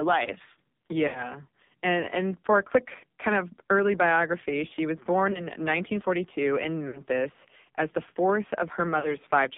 life. Yeah. And and for a quick kind of early biography, she was born 1942 in Memphis as the fourth of her mother's five